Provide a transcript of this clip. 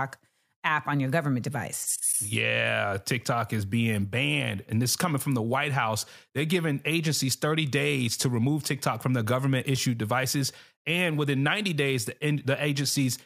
app on your government device. Yeah, TikTok is being banned. And this is coming from the White House. They're giving agencies 30 days to remove TikTok from their government issued devices. And within 90 days, the, the agencies,